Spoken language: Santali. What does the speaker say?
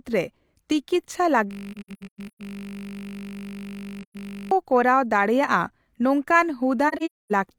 ᱨᱮ ᱛᱤᱠᱤᱪᱪᱷᱟ ᱞᱟᱹᱜᱤᱫ ᱠᱚᱨᱟᱣ ᱫᱟᱲᱮᱭᱟᱜᱼᱟ ᱱᱚᱝᱠᱟᱱ ᱦᱩᱫᱟᱹ ᱨᱮᱭᱟᱜ ᱞᱟᱠᱛᱤᱭᱟ